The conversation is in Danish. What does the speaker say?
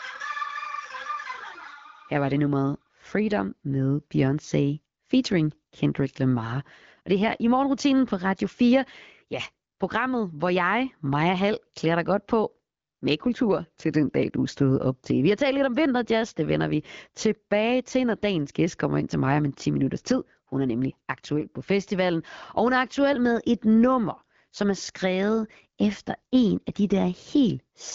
Her var det nummeret Freedom med Beyoncé featuring Kendrick Lamar. Og det er her i morgenrutinen på Radio 4. Ja, programmet, hvor jeg, Maja Hall, klæder dig godt på med kultur til den dag, du stod op til. Vi har talt lidt om vinterjazz, det vender vi tilbage til, når dagens gæst kommer ind til mig om en 10 minutters tid. Hun er nemlig aktuel på festivalen, og hun er aktuel med et nummer, som er skrevet efter en af de der helt